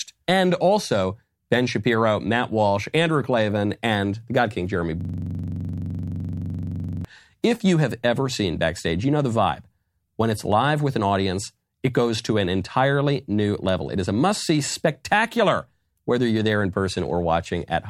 And also, Ben Shapiro, Matt Walsh, Andrew Klavan, and the God King Jeremy If you have ever seen Backstage, you know the vibe. When it's live with an audience, it goes to an entirely new level. It is a must see spectacular, whether you're there in person or watching at